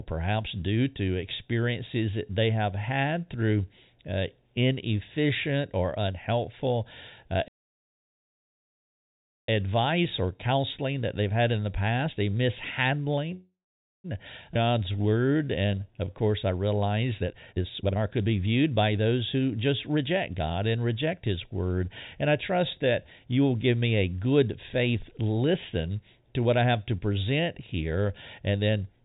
perhaps due to experiences that they have had through. Uh, inefficient or unhelpful uh, advice or counseling that they've had in the past, a mishandling God's word. And of course, I realize that this webinar could be viewed by those who just reject God and reject his word. And I trust that you will give me a good faith listen to what I have to present here, and then